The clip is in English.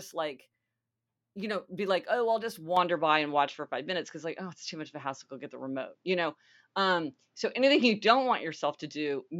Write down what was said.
just like, you know, be like, oh, I'll just wander by and watch for five minutes because, like, oh, it's too much of a hassle. Go get the remote, you know. Um, so anything you don't want yourself to do,